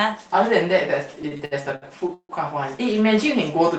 other than that that's is that's the food craft one eh image you can go